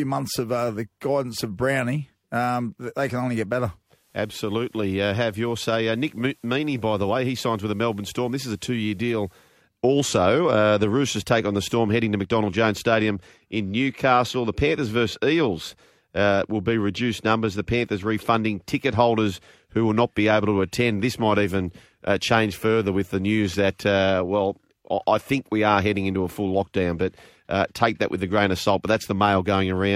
months of uh, the guidance of Brownie, um, they can only get better. Absolutely. Uh, have your say. Uh, Nick Meaney, by the way, he signs with the Melbourne Storm. This is a two year deal. Also, uh, the Roosters take on the Storm heading to McDonald Jones Stadium in Newcastle. The Panthers versus Eels uh, will be reduced numbers. The Panthers refunding ticket holders who will not be able to attend. This might even uh, change further with the news that, uh, well, I think we are heading into a full lockdown, but uh, take that with a grain of salt. But that's the mail going around,